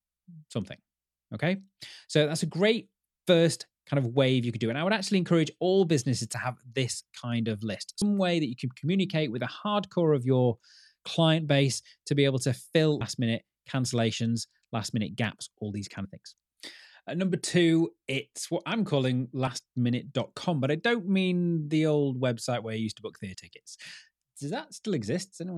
something? Okay. So that's a great first kind of wave you could do. And I would actually encourage all businesses to have this kind of list, some way that you can communicate with a hardcore of your client base to be able to fill last minute cancellations, last minute gaps, all these kind of things. At uh, number two, it's what I'm calling lastminute.com, but I don't mean the old website where you used to book theatre tickets. Does that still exist? Does anyone